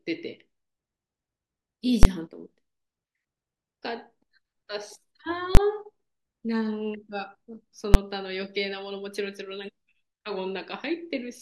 てて、いいじゃんと思って。買ったしさ、なんか、その他の余計なものもチロチロなんか、カゴの中入ってるし